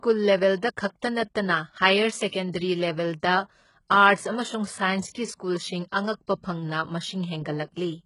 School ꯂꯦꯕꯦꯜꯗ ꯈꯛꯇ ꯅꯠꯇꯅ ꯍꯥꯌꯔ ꯁꯦꯀꯦꯟꯗꯔꯤ ꯂꯦꯕꯦꯜꯗ ꯑꯥꯔꯠꯁ ꯑꯃꯁꯨꯡ ꯁꯥꯏꯟꯁꯀꯤ ꯁ꯭ꯀꯨꯜꯁꯤꯡ ꯑꯉꯛꯄ ꯐꯪꯅ ꯃꯁꯤꯡ ꯍꯦꯟꯒꯠꯂꯛꯂꯤ꯫